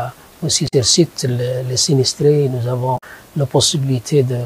euh, aussi sur site les sinistrés. Nous avons la possibilité de